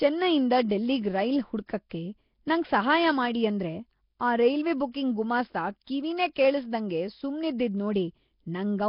ಚೆನ್ನೈಯಿಂದ ಡೆಲ್ಲಿಗ್ ರೈಲ್ ಹುಡ್ಕಕ್ಕೆ ನಂಗ್ ಸಹಾಯ ಮಾಡಿ ಅಂದ್ರೆ ಆ ರೈಲ್ವೆ ಬುಕಿಂಗ್ ಗುಮಾಸ್ತ ಕಿವಿನೇ ಕೇಳಿಸ್ದಂಗೆ ಸುಮ್ನಿದ್ದಿದ್ ನೋಡಿ ನಂಗ್‌